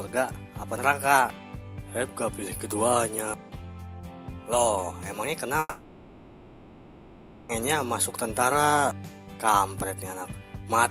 surga apa neraka? Heb gak pilih keduanya. Loh, emangnya kenapa? pengennya masuk tentara. Kampretnya anak. Mati